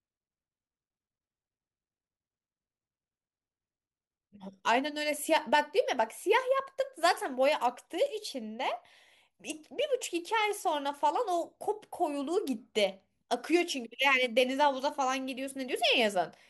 Aynen öyle siyah bak değil mi? Bak siyah yaptık zaten boya aktığı için de bir, bir buçuk iki ay sonra falan o kop koyuluğu gitti. Akıyor çünkü yani denize havuza falan gidiyorsun ne diyorsun ya yazın.